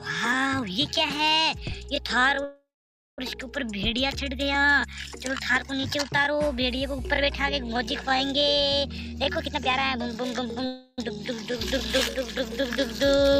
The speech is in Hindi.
वाह ये क्या है ये थार और इसके ऊपर भेड़िया चढ़ गया चलो थार को नीचे उतारो भेड़िया को ऊपर बैठा के मौजी खुआएंगे देखो कितना प्यारा है बुम बुम बुम बुम डुग डुग डुग डुग डुग डुग डुग डुग डुग